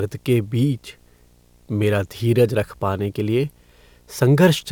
दर्द के बीच, मेरा धीरज रख पाने के लिए संघर्ष